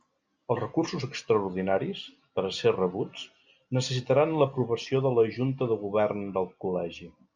Els recursos extraordinaris, per a ser rebuts, necessitaran l'aprovació de la Junta de Govern del Col·legi.